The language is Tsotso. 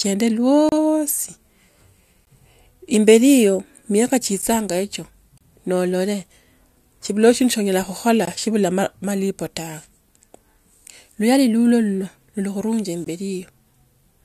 luchendwe lyosi. Imbeli hiyo, miaka chinjanga echo nolole, sibulao sindu syo onyala khukhola shibula ma malipo tawe. Luyali lulwo lulwo lulakhurunga imbeli hiyo,